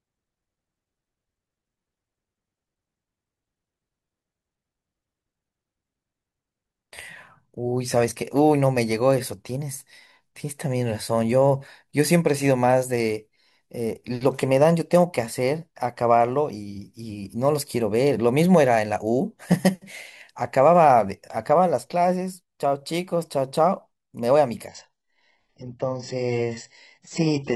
Uy, ¿sabes qué? Uy, no me llegó eso. Tienes, tienes también razón. Yo, yo siempre he sido más de eh, lo que me dan, yo tengo que hacer, acabarlo y, y no los quiero ver. Lo mismo era en la U. Acababa, de- acababan las clases. Chao, chicos. Chao, chao. Me voy a mi casa. Entonces, sí, te,